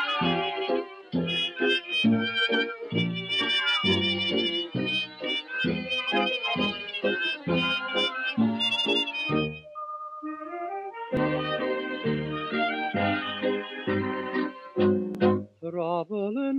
Trouble in